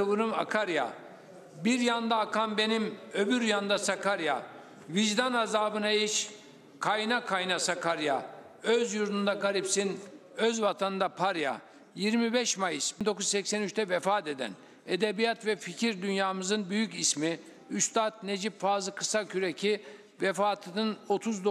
kıvrım akar ya. Bir yanda akan benim, öbür yanda Sakarya. Vicdan azabına iş, kayna kayna Sakarya. Öz yurdunda garipsin, öz vatanında parya. 25 Mayıs 1983'te vefat eden edebiyat ve fikir dünyamızın büyük ismi Üstad Necip Fazıl Kısakürek'i vefatının 39.